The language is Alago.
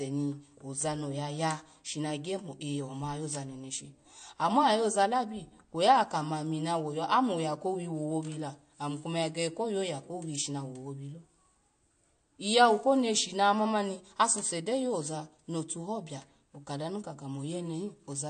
suseni zani yo shini nagya mo mm oyoza neneshi. ama ya oyo zalabi kweyi kamo ami na wu yahoo amo oya kowi ma wu wowi la ami kuma ya gege ko yoya kowi shini no wuwuilo. Iya wu ko neshi no ya ma mani asuse gyo yoza notuhobio adanu mo oyene hin ozano